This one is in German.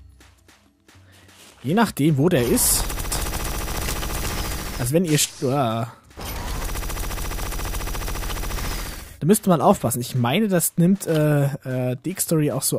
Je nachdem, wo der ist. Also wenn ihr... Ah. Da müsste man aufpassen. Ich meine, das nimmt äh, äh, Dick Story auch so